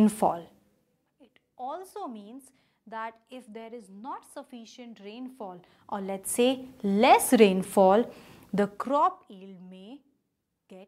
rainfall. It also means that if there is not sufficient rainfall or let's say less rainfall, the crop yield may get